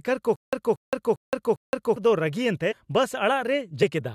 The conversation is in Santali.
ᱪᱮᱠᱟᱨ ᱠᱚ ᱫᱚ ᱨᱟᱹᱜᱤ ᱮᱱᱛᱮ ᱵᱟᱥ ᱟᱲᱟᱜ ᱨᱮᱭ ᱠᱮᱫᱟ